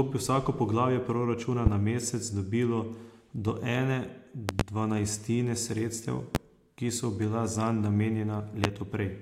bi vsako poglavje proračuna na mesec dobilo do ene dvanajstine sredstev, ki so bila zanj namenjena leto prej.